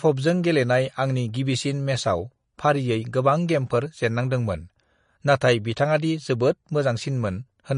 कारपभजों गेलेनाय आंनि गिबिसिन मेचआव फारियै गोबां गेमफोर जेन्नांदोंमोन, नाथाय बिथांङादि जोबोद मोजांसिनमोन